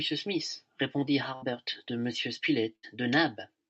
Monsieur Smith, répondit Harbert, de Monsieur Spilett, de Nab !.